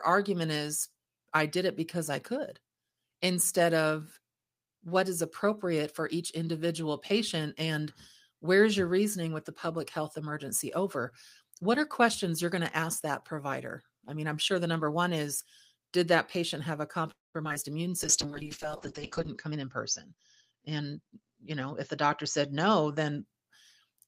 argument is, I did it because I could, instead of what is appropriate for each individual patient and where's your reasoning with the public health emergency over? What are questions you're going to ask that provider? I mean, I'm sure the number one is did that patient have a compromised immune system where you felt that they couldn't come in in person? And, you know, if the doctor said no, then